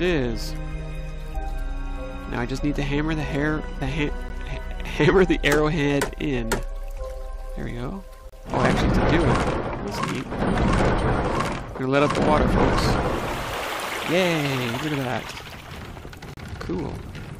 is. Now I just need to hammer the hair, the ha hammer the arrowhead in. There we go. Oh, I actually to do it. That's neat. I'm gonna let up the water, folks. Yay! Look at that. Cool.